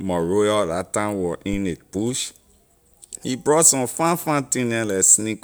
monrovia la time we wor in ley bush he brought some fine fine thing neh like sneaker